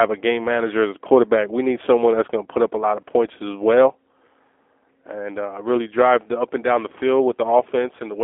a game manager as a quarterback. We need someone that's going to put up a lot of points as well, and uh, really drive the up and down the field with the offense and the